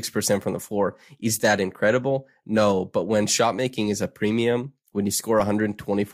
from the floor. Is that incredible? No, but when shot making is a premium, when you score 124